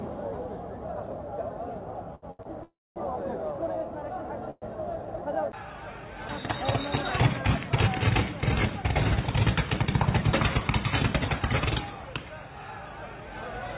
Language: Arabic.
Oh, no, no.